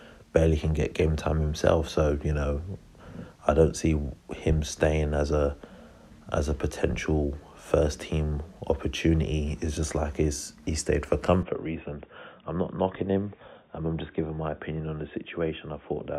barely can get game time himself. So you know, I don't see him staying as a as a potential first team opportunity. It's just like he's he stayed for comfort reasons. I'm not knocking him. Um, I'm just giving my opinion on the situation. I thought